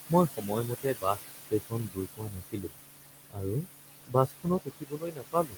মই সময়মতে bus station গৈ পোৱা নাছিলো আৰু বাছখনত উঠিবলৈ নাপালোঁ।